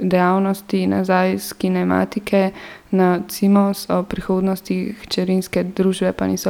dejavnosti nazaj s Kinematike na Cimos, o prihodnosti hčerinske družbe pa niso